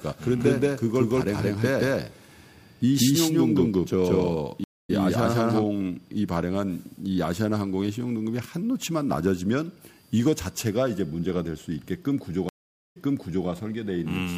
그런데 음. 그걸 발행할 때 이 신용등급 저 이 아시아나항공이 발행한 이 아시아나항공의 신용등급이 한 노치만 낮아지면 이거 자체가 이제 문제가 될 수 있게끔 구조가 설계되어 있는 음.